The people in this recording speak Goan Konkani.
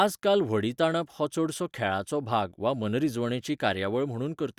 आजकाल व्हडीं ताणप हो चडसो खेळाचो भाग वा मनरिजवणेची कार्यावळ म्हुणून करतात.